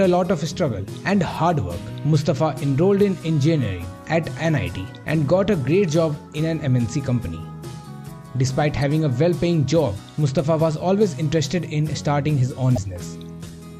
a lot of struggle and hard work, Mustafa enrolled in engineering at NIT and got a great job in an MNC company. Despite having a well-paying job, Mustafa was always interested in starting his own business.